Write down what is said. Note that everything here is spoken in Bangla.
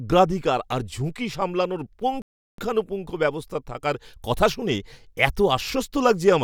অগ্রাধিকার আর ঝুঁকি সামলানোর পুঙ্খানুপুঙ্খ ব্যবস্থা থাকার কথা শুনে এত আশ্বস্ত লাগছে